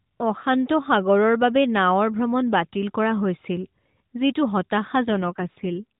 অশান্ত সাগৰৰ বাবে নাৱৰ ভ্ৰমণ বাতিল কৰা হৈছিল, যিটো হতাশাজনক আছিল।